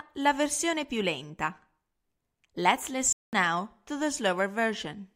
la versione più lenta. Let's listen now to the slower version.